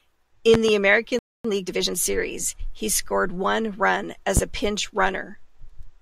In the American League Division Series, he scored one run as a pinch-runner.